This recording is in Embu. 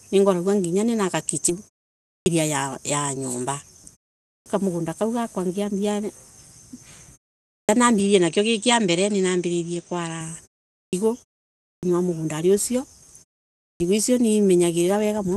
ningoragwa nina ga kitchen area ya nyomba kamugunda kau gakwa ngiambia kira nambililie nakio ninaambililie kwara ndigo thiini wa mugunda usio ndigo nimenyagirira thini mugunda